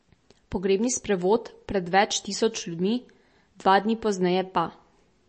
Pogrebni sprevod pred več tisoč ljudmi, dva dni pozneje pa ...